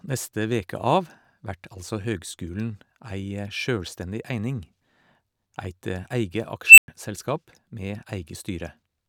neste veke av vert altså høgskulen ei sjølvstendig eining, eit eige aksjeselskap med eige styre.